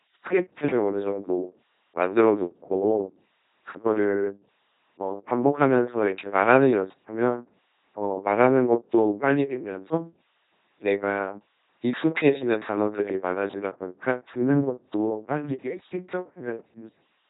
스크립트를 어느 정도 만들어 놓고 그거를 어, 반복하면서 이렇게 말하는 연습하면 어, 말하는 것도 빨리 늘면서 내가 익숙해지는 단어들이 많아지다 보니까 듣는 것도 빨리 늘 수 있다고 생각이 듭니다.